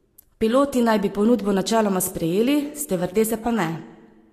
Piloti naj bi ponudbo načeloma sprejeli, stevardese pa ne.